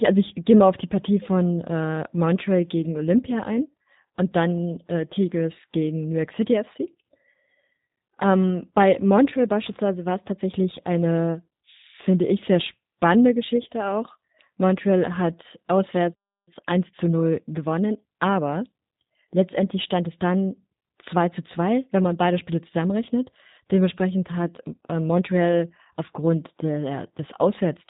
also ich gehe mal auf die Partie von äh, Montreal gegen Olympia ein und dann äh, Tigers gegen New York City FC. Ähm, bei Montreal beispielsweise war es tatsächlich eine, finde ich, sehr spannende Geschichte auch. Montreal hat auswärts 1 zu 0 gewonnen, aber letztendlich stand es dann 2 zu 2, wenn man beide Spiele zusammenrechnet. Dementsprechend hat äh, Montreal aufgrund der, des